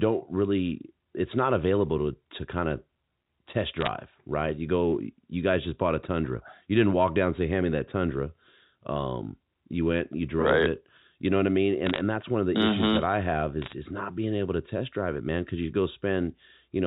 don't really, it's not available to to kind of test drive, right? You go, you guys just bought a Tundra. You didn't walk down and say, "Hand me that Tundra." Um, you went, you drove right. it. You know what I mean? And and that's one of the mm-hmm. issues that I have is is not being able to test drive it, man. Because you go spend, you know,